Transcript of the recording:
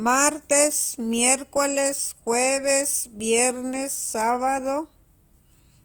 martes, miércoles, jueves, viernes, sábado,